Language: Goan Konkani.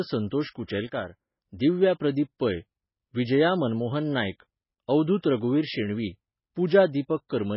संतोष कुचेलकार, दिव्या प्रदीप पै, विजया मनमोहन नायक, अवधूत रघुवीर शेणवी, पुजा दिपक करमली.